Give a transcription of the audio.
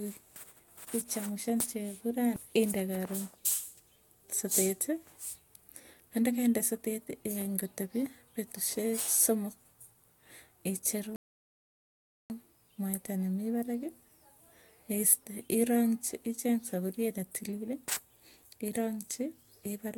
Ichamushan chego kuu rani inde karoon, soteti ko ndakainde ikany kotepi petusyek somok, icheru mwaita nemii paraki neiste iangchi icheng sapuriet netilili, irongchi iparpar